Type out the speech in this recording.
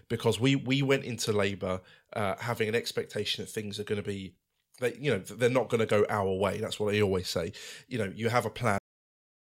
Because we we went into Labour uh, having an expectation that things are going to be, they, you know, they're not going to go our way. That's what I always say. You know, you have a plan,